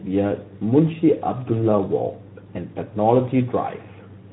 Shipyard Munshi Abdullah Walk and Technology Drive